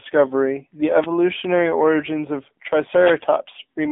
discovery, the evolutionary origins of "Triceratops" remained